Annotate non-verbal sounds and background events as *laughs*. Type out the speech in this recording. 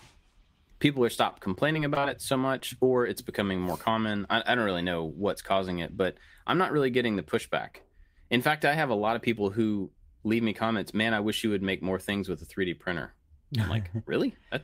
people are stopped complaining about it so much or it's becoming more common. I, I don't really know what's causing it, but I'm not really getting the pushback. In fact, I have a lot of people who leave me comments, man, I wish you would make more things with a 3D printer. I'm like, *laughs* really? That,